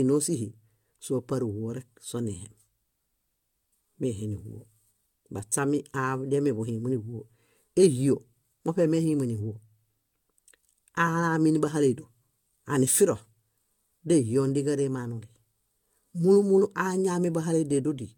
Mésinoosihi sóo parĥuorek sonihem, míheniĥuo. Baśami aḃuɭiemi buhimu níĥuo. Éhio, moṗe mehime níĥuo. Alaamibahale édoṗ, anifiro, déhio óndiġaremanuli, múlu múlu aañamibahale dédodii,